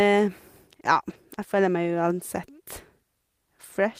Ja, jeg føler meg uansett fresh.